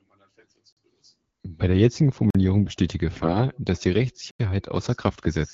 Bei der jetzigen Formulierung besteht die Gefahr, dass die Rechtssicherheit außer Kraft gesetzt